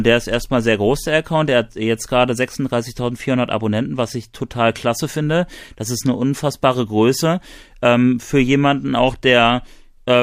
der ist erstmal sehr groß, der Account. Der hat jetzt gerade 36.400 Abonnenten, was ich total klasse finde. Das ist eine unfassbare Größe ähm, für jemanden auch, der äh,